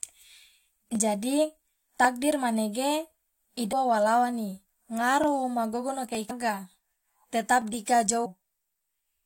jadi takdir manege idadi uwa wo lawani ngaro woma gogono keika naga tetap dika jou